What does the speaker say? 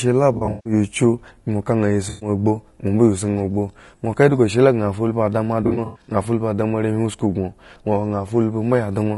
la ba nko ya kyu gno ka ya si ya gbu bon mbo yas nha gbu ŋwo ka endhgo a she la ya fulbhim don la moa adoŋ fulbhu da moarehwin usku gno nuro kan inbo ya fallhhu mbo adon.